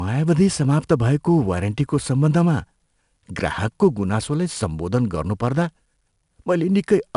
समयावधि समाप्त भएको वारेन्टीको सम्बन्धमा ग्राहकको गुनासोलाई सम्बोधन गर्नुपर्दा मैले निकै